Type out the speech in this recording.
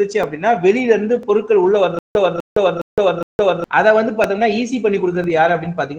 இருந்துச்சு அப்படின்னா வெளியில இருந்து பொருட்கள் உள்ள வர்றதுல அதை வந்து பாத்தீங்கன்னா ஈஸி பண்ணி கொடுக்கறது யார் அப்படின்னு பார்த்தீங்கன்னா